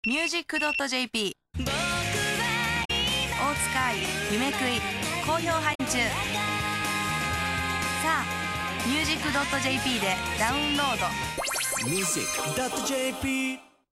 music.jp 大塚愛夢食い好評配中さあ music.jp でダウンロード music.jp